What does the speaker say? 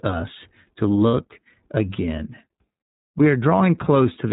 us to look again. We are drawing close to the